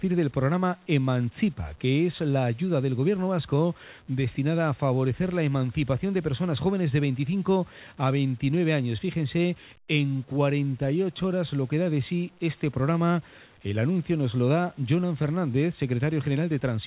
del programa Emancipa, que es la ayuda del gobierno vasco destinada a favorecer la emancipación de personas jóvenes de 25 a 29 años. Fíjense, en 48 horas lo que da de sí este programa. El anuncio nos lo da Jonan Fernández, secretario general de